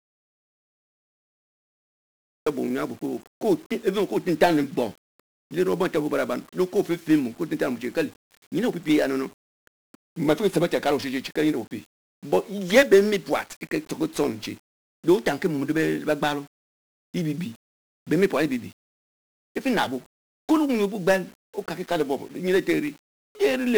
ever, unyuu awon fami bom, le rong bom are elburbur aban ko tantami mom cine kele myin eye pie pie tak minu, nom afikie tshep thie armer kalue Che kelmyin eye opie, but yeh ba meh puat ekel edzonki dzommi cheh lestanki mom le-bagbalo yie ebibie ben men puat yes ebibil etmabo Kuli unyuu obne gbel Okalki Kalo nyin evetor erie, le ane